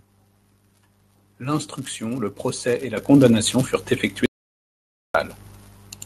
L'instruction, le procès et la condamnation furent effectués total.